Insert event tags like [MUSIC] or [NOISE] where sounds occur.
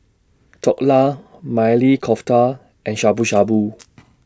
Dhokla Maili Kofta and Shabu Shabu [NOISE]